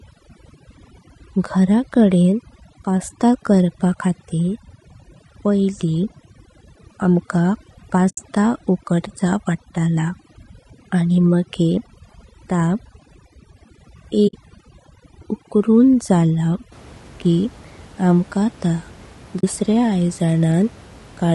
घर कदेन पास्ता करप खातीर आयली आमका पास्ता। उलडचा पडटला आनी मागे ता उकडून। जाला की आमका ता दुसऱ्या आयजनच्या